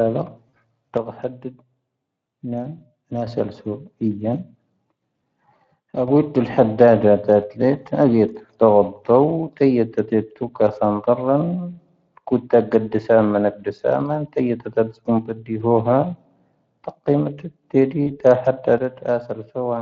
ⵍⴰⵍⴰⴽ, ⵜⴰⴳ-ⵀⴰⴷⴷ ⵏ'ⴰ ⴰⵙⴰⵍ ⵙⵓ ⵉⵢⴰⵏ. ⴰⴱⵡⵉⵜ ⴷ'ⵉⵍ ⵀⴰⴷⴷ ⴰⴰⴷ ⴰⴰⴷ ⴰⴰⴷ ⵍⴻⵜ, ⴰⴳⵉⵜ ⴼⵜⴰⵡⴰⴷ ⴷⴰⵡ, ⵜⵢⴰⴷ ⵜⴰⴷ ⵉⵢⴰⴷ ⵜⵓⴽⴰⵙⴰⵏ ⵜⴰⵔⵔⴰⵏ,. ⴽⵓⵜⴷⴰⴳⴳⴰⴷ ⴷⵉⵙⴰⵎⴰⵏ ⴰⴳⴷ ⴷⵉⵙⴰⵎⴰⵏ, ⵜⵢⴰⴷ ⵜⴰⴷⵣ ⵎⴱⴰⴷⴷⵉ ⵀoⵀⴰ, ⵜⴰⵇⵉⵎⴰⴷ ⵜⴰⴷ ⵜⴰⴷⵉ, ⵜⴰ ⵀⴰⴷⴷ ⴰⴰⴷ ⴰⵜ ⴰⵙⴰⵍ ⵙⵓ